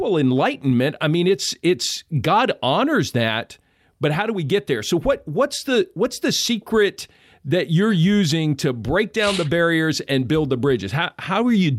enlightenment. I mean, it's it's God honors that but how do we get there? So what what's the what's the secret that you're using to break down the barriers and build the bridges? How how are you